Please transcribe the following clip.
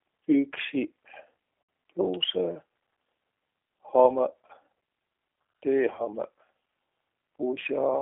Püksiq, pluusõ, hamõq, T-hamõq, pus'a,